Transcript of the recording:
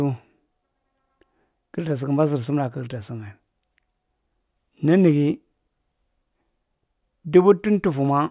gurta sukumba sursim’ra kigir ta sinae ninigi dubu tum tufu ma